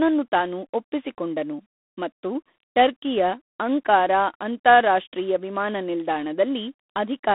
ತನ್ನನ್ನು ತಾನು ಒಪ್ಪಿಸಿಕೊಂಡನು ಮತ್ತು ಟರ್ಕಿಯ ಅಂಕಾರಾ ಅಂತಾರಾಷ್ಟ್ರೀಯ ವಿಮಾನ ನಿಲ್ದಾಣದಲ್ಲಿ